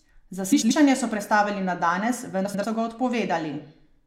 Zaslišanje so prestavili na danes, vendar so ga odpovedali.